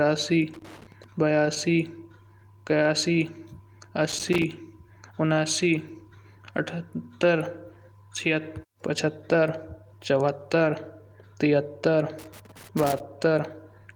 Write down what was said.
तिरासी, बयासी, इक्यासी, अस्सी, उन्यास्सी, अठत्तर, पचहत्तर, चौहत्तर, तिहत्तर, बहत्तर,